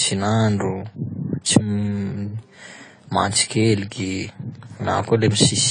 tsy nandro, tsy- mantsin-keliky, na koa le misisisiky